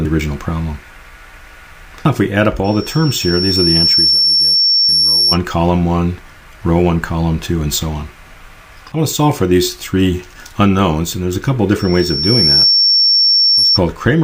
the original problem. Now, if we add up all the terms here, these are the entries that we get in row one, column one, row one, column two, and so on. I want to solve for these three unknowns, and there's a couple different ways of doing that. One's called Cramer's